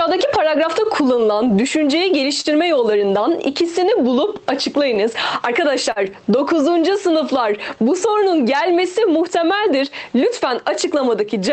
Aşağıdaki paragrafta kullanılan düşünceyi geliştirme yollarından ikisini bulup açıklayınız. Arkadaşlar 9. sınıflar bu sorunun gelmesi muhtemeldir. Lütfen açıklamadaki